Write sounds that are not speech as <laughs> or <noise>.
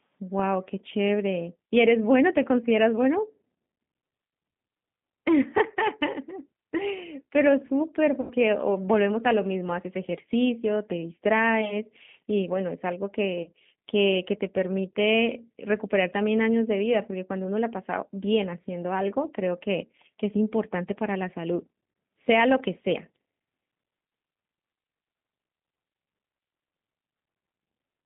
Wow, qué chévere. ¿Y eres bueno? ¿Te consideras bueno? <laughs> Pero súper, porque o, volvemos a lo mismo, haces ejercicio, te distraes y bueno, es algo que, que, que te permite recuperar también años de vida, porque cuando uno la pasa bien haciendo algo, creo que, que es importante para la salud, sea lo que sea.